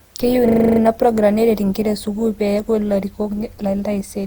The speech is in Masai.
Keyieu inaprogram nerret nkera e suukul pee eeku larikok lentaisere